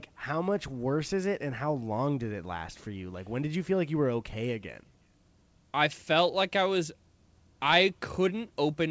how much worse is it and how long did it last for you? Like when did you feel like you were okay again? I felt like I was I couldn't open